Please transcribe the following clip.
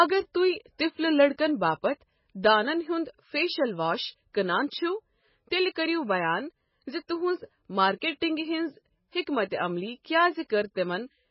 اگر تُہۍ تِفلہٕ لڑکَن باپتھ دانن ہُنٛد فیشل واش کٕنان چھِو، تیٚلہِ کٔرِو بیان زِ تُہنٛز مارکیٹنگہِ ہٕنٛز حکمتہِ عملی کیٛازِ کرِ تِمن